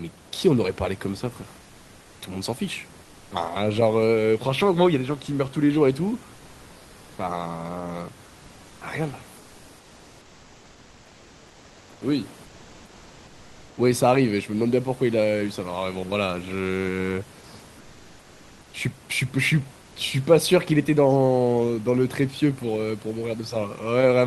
Mais qui en aurait parlé comme ça, frère? Mais Tout le monde s'en fiche. Enfin, genre, euh, franchement, gros, il y a des gens qui meurent tous les jours et tout. Enfin, rien à- Oui. Oui, ça arrive, et je me demande bien pourquoi il a eu ça. Alors, bon, voilà, je... Je suis, je suis, je suis, je suis pas sûr qu'il était dans, dans le trépied pour, euh, pour mourir de ça. Ouais,